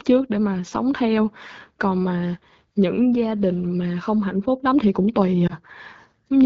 trước để mà sống theo còn mà những gia đình mà không hạnh phúc lắm thì cũng tùy à giống